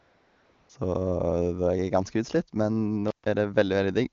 Så jeg er ganske utslitt, men er det veldig, veldig digg.